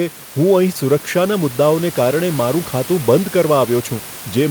હું અહીં સુરક્ષાના મુદ્દાઓને કારણે મારું ખાતું બંધ કરવા આવ્યો છું, જે